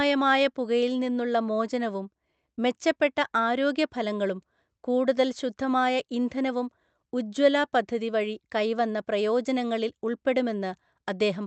വിഷമയമായ പുകയില്‍ നിന്നുള്ളമോചനവും, മെച്ചപ്പെട്ട ആരോഗ്യഫലങ്ങളും, കൂടുതല്‍ ശുദ്ധമായ ഇന്ധനവും ഉജ്ജ്വല പദ്ധതി വഴികൈവന്ന പ്രയോജനങ്ങളില്‍ ഉള്‍പ്പെടുമെന്ന് അദ്ദേഹം